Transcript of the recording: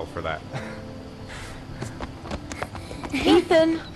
for that. Ethan,